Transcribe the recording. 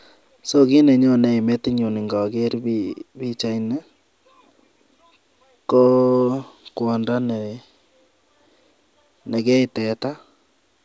So kit nenyone metinyun indoker pichaini, ko kwondoo nekee teta,